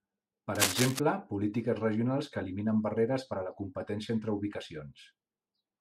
Per exemple, polítiques regionals que eliminen barreres per a la competència entre ubicacions.